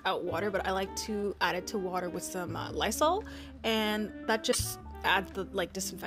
without water, but I like to add it to water with some uh, Lysol. And that just add the like